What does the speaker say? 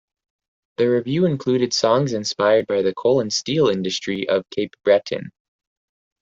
The revue included songs inspired by the coal and steel industry of Cape Breton.